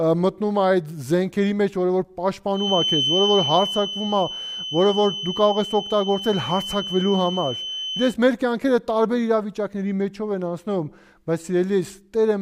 մտնում է այդ զենքերի մեջ, որը որ պաշտպանում է քեզ, որը որ հարցակվում է, որը որ դու կարող ես օգտագործել հարցակվելու համար։ Գիտես, մեր կյանքերը տարբեր իրավիճակների մեջով են անցնում, բայց սիրելիս, Տերը